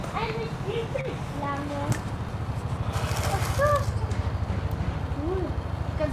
I'm a little Wat Of course. Cool. kan